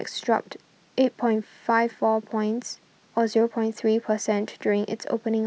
dropped eight point five four points or zero points three per cent to during its opening